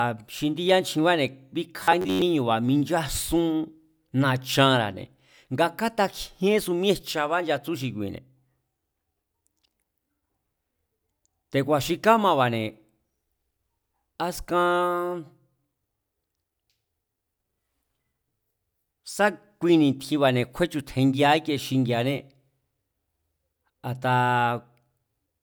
xi ndí yánchjínbáne̱ bíkja índi níñu̱ra̱ nga kátakjíénsu míéjchabá nchatsu xi kuine̱, te̱ku̱a̱ xi kámaba̱ne̱. askan sá kui ni̱tjinba̱ne̱ kjúechu̱tje̱ngia xíngi̱a̱anée̱, a̱ta